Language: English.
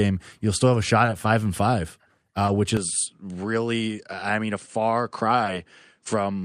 game, you'll still have a shot at five and five, uh, which is really, I mean, a far cry from in